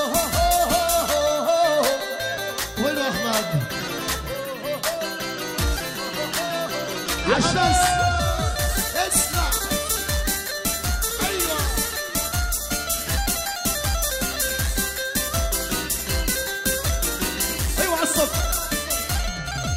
هو هو هو هو